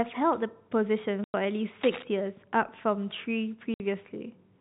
have held the position for at least six years up from three previously